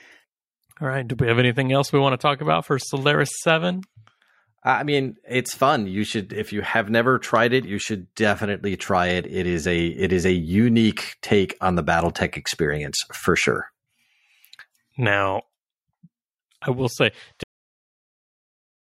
All right. Do we have anything else we want to talk about for Solaris Seven? I mean, it's fun. You should, if you have never tried it, you should definitely try it. It is a it is a unique take on the BattleTech experience for sure. Now, I will say,